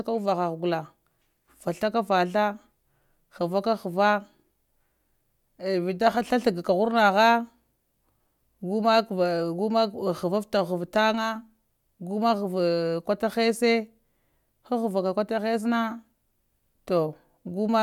uvaha gulla vasiaka vathasi hava a hava havaka hava vita tha, athagaka warnaha gumaka haupta tanga gumaka havapta kuta hesse hahava kutana